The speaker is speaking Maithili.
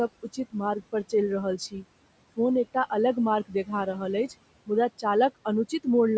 सब उचित मार्ग पर चलि रहल छी। फोन एकटा अलग मार्ग देखा रहल अछि मुदा चालक अनुचित मोड़